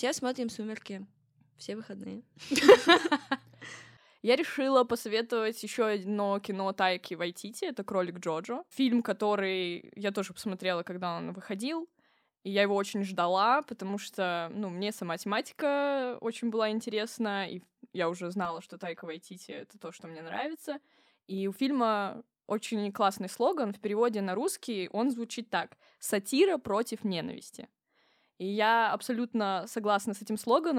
все смотрим «Сумерки» все выходные. Я решила посоветовать еще одно кино Тайки Вайтити, это «Кролик Джоджо». Фильм, который я тоже посмотрела, когда он выходил, и я его очень ждала, потому что, ну, мне сама тематика очень была интересна, и я уже знала, что Тайка Вайтити — это то, что мне нравится. И у фильма очень классный слоган в переводе на русский, он звучит так «Сатира против ненависти». И я абсолютно согласна с этим слоганом.